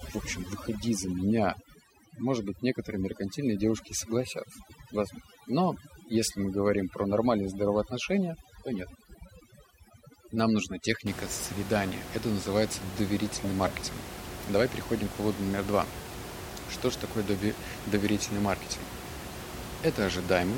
в общем, выходи за меня. Может быть, некоторые меркантильные девушки согласятся, возможно. Но если мы говорим про нормальные здоровые отношения, то нет, нам нужна техника свидания. Это называется доверительный маркетинг. Давай переходим к выводу номер два. Что же такое доверительный маркетинг? Это ожидаемый,